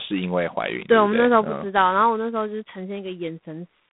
是因为怀孕，对，我们那时候不知道。然后我那时候就是呈现一个眼神死，